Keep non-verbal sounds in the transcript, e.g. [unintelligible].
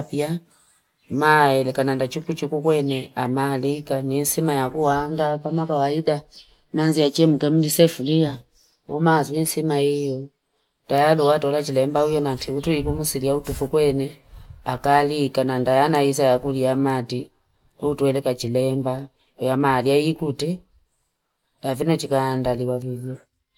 nayee nekanda chuku chuku kwenye amalika nisemi yakuanga kama kawaida manzi ya cheni tanulisefu mia umanzi usema [hesitation] tayali watu nachilemba we na [unintelligible] akaangiita nangaya niza akuja mate twende kachilemba yaaikuti avine chikaamba nilavivu.